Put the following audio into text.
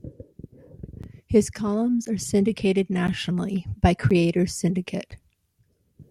His columns are syndicated nationally by Creators Syndicate.